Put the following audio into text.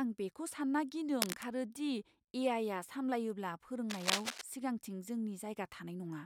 आं बेखौ सानना गिनो ओंखारो दि ए.आइ.आ सामलायोब्ला फोरोंनायाव सिगांथिं जोंनि जायगा थानाय नङा।